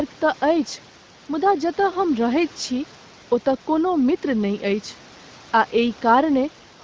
तँ अछि मुदा जतय हम रहैत छी ओतय कोनो मित्र नहि अछि आ एहि कारणेँ